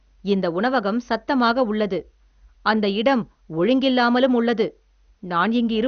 இந்த உணவகம் சத்தமாக உள்ளது, அந்த இடம் ஒழுங்கில்லாமலும் உள்ளது, நான் இங்கு